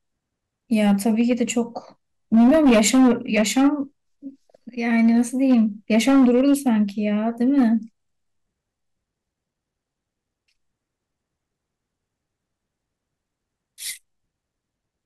Ya tabii ki de çok bilmiyorum yaşam yaşam yani nasıl diyeyim? Yaşam dururdu sanki ya, değil mi?